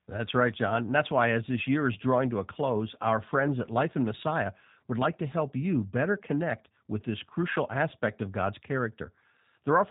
That's right, Jon. And that's why, as this year is drawing to a close, our friends at Life in Messiah would like to help you better connect with this crucial aspect of God's character. They're